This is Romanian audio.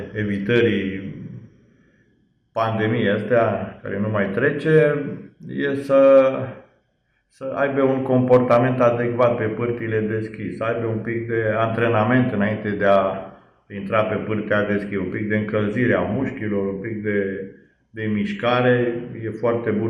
evitării pandemiei astea, care nu mai trece, e să să aibă un comportament adecvat pe pârtile de să aibă un pic de antrenament înainte de a intra pe pârtea de un pic de încălzire a mușchilor, un pic de, de mișcare, e foarte bun